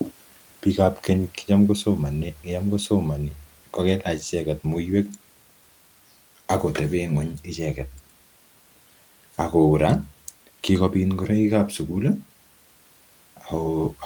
biikab keny kicham kosomonik kokelach icheket muiwek akotepen ngweny icheket ako raa kikopit ngoroikab sukul,